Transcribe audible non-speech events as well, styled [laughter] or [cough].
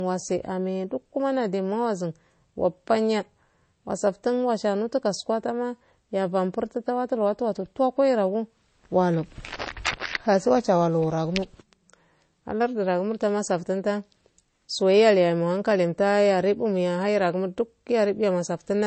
wase ame tuku madewa wazan wafanya wasaften washanutuu kasuwatama yaganfurtugu watu yagan furtugu watu guwa to wa karogido wallu [noise] waso asha ulwaluwo woroagudo larduro agu a safteun tam suwo yalu yaye momun katum ta yare don haira [unintelligible] duk yarebe yaye mosaftun